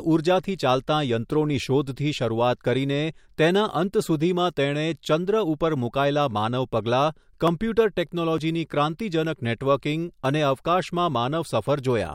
વરાળઊર્જાથી ચાલતાં યંત્રોની શોધથી શરૂઆત કરીને તેના અંત સુધીમાં તેણે ચંદ્ર ઉપર મૂકાયેલા માનવ પગલા કમ્પ્યૂટર ટેકનોલોજીની ક્રાંતિજનક નેટવર્કીંગ અને અવકાશમાં માનવસફર જોયાં.